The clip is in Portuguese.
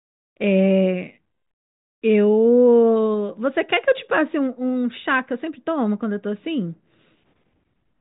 É, eu. Você quer que eu te passe um, um chá que eu sempre tomo quando eu tô assim?